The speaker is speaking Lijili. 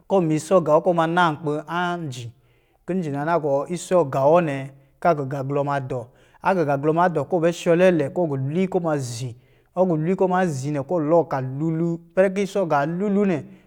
Kɔ̄ ɔ ma isɔ agā wɔ kɔ̄ ɔ ma naa nkpi a-nji kɔ̄ nji a naa na gɔ isɔ aaā wɔ nɛ kɔ̄ a aɔɔ gaalɔ ma dɔɔ, a gɔɔ gaglɔ ma dɔɔ kɔ̄ ɔbɛ shɔ lɛlɛ kɔ̄ ɔgɔɔ lwi kɔ̄ ɔ mazi, ɔ gɔɔ lwi kɔ̄ ɔ ma zi nɛ kɔ̄ ɔ lɔɔ kɔ̄ a lulu ipɛrɛ kɔ̄ isɔ agā a lulu nɛ,